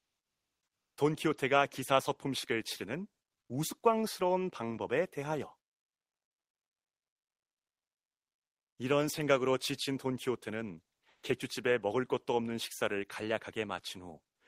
돈키호테가 기사 서품식을 치르는 우스꽝스러운 방법에 대하여 이런 생각으로 지친 돈키호테는 객주집에 먹을 것도 없는 식사를 간략하게 마친 후